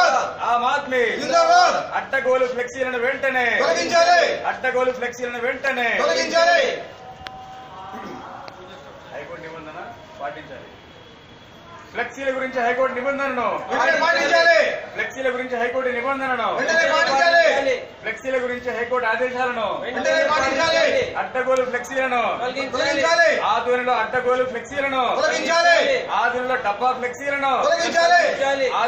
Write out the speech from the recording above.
ఆ మాత్మి జిందాబాద్ అడ్డగోలు ఫ్లెక్సీలను వెంటనే తొలగించాలి అడ్డగోలు ఫ్లెక్సీలను వెంటనే తొలగించాలి పాటించాలి ఫ్లెక్సీల గురించి హైకోర్టు నిబంధనను ఫ్లెక్సీల గురించి హైకోర్టు నిబంధనను ఫ్లెక్సీల గురించి హైకోర్టు ఆదేశాలను అడ్డగోలు ఫ్లెక్సీలను ఆధునిలో అడ్డగోలు ఫ్లెక్సీలను ఆధునిలో డబ్బా ఫ్లెక్సీలను